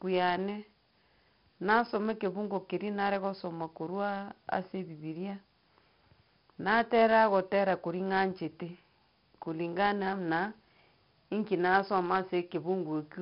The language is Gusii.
yane, nasoma ekebungo keria nare gosoma korwa ase ebibiria, natera ogotera koria ng'anchete kulingana na inki nasoma ase ekebungu ekio